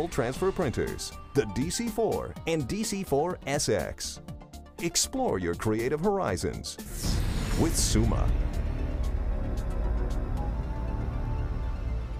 transfer printers, the DC4 and DC4SX. Explore your creative horizons with SUMMA.